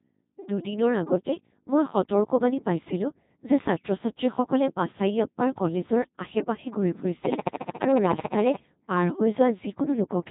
দুদিনৰ আগতে মই সতৰ্কবাণী পাইছিলোঁ যে ছাত্ৰ ছাত্ৰীসকলে পাচাইয়াপ্পাৰ কলেজৰ আশে পাশে ঘূৰি ফুৰিছিল আৰু ৰাস্তাৰে পাৰ হৈ যোৱা যিকোনো লোককে